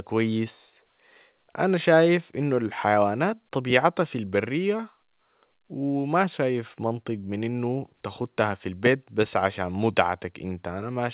كويس. أنا شايف إنو الحيوانات طبيعتها في البرية و ما شايف منطق من إنو تخدتها في البيت بس عشان متعتك إنت. أنا ما